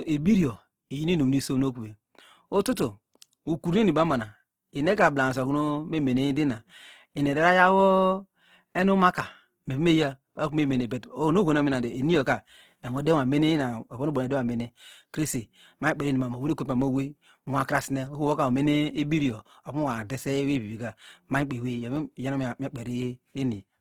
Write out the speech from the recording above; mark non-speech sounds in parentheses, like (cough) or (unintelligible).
ebirgo iyinu inumnu isomnoku vey ututu ukurneni bambana eniegablanse okunu meneidina eniedaywa enumaka avome ya okunu emene bet ono ohona enieyoka edenwamene ina evon ubonenon evomene kress mabomu kperiniman oweynu ekotuomosi owey nwakrasne oho woka umene ebirgo okunu vadese eweyvika maykpe ewey iyo (unintelligible) inya okunu kperi